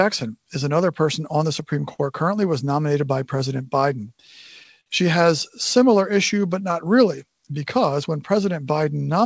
Jackson is another person on the Supreme Court currently was nominated by President Biden. She has similar issue but not really because when President Biden